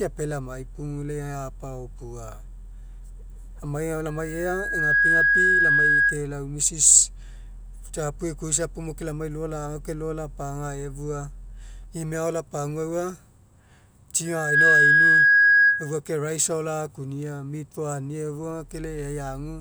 apealai amai pugu lai gae apa aopua amai lai ea aga egapigapi lamai lau mrs tsiapu eikuisa puo mo ke lau lamai lagaukae lo'o lapaga efua imega ao lapaguaua two gagaina ao ainu efua ke rice ao lagakunia meat fou ania efua aga ke lai agu